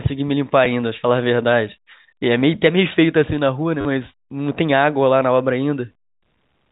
consegui me limpar ainda, pra falar a verdade. E é meio, até meio feio tá assim na rua, né? Mas não tem água lá na obra ainda.